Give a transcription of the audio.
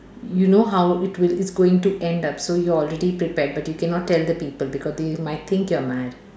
you know how it will it's going to end up so you already prepared but you cannot tell the people because they might think you are mad